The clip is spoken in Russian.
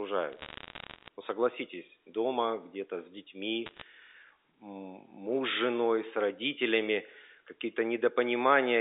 окружают. Ну, согласитесь, дома, где-то с детьми, муж с женой, с родителями, какие-то недопонимания,